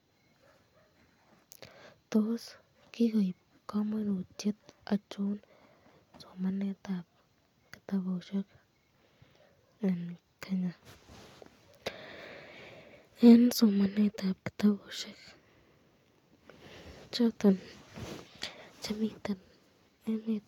Tos kikoib kamanutyet achon somanetab kitabusyek ,eng Kenya eng somanetab kitabusyek choton chemiten emetab